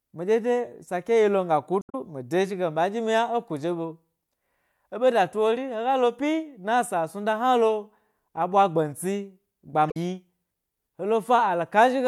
mi dye de sa ke yilo mi ga kudu mi de zhige mi ɓa ɗyi mi yna ekuje ɓee. Eɓe datu wori hega lo ‘pyi dna ė esa snuda ‘hna lo, aɓwa gbentsi gbama aɗyi alofa ale ka zhi